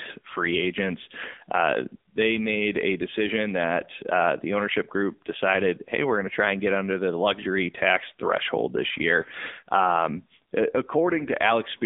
free agents. Uh, they made a decision that uh, the ownership group decided, hey, we're going to try and get under the luxury tax threshold this year. Um, uh, according to Alex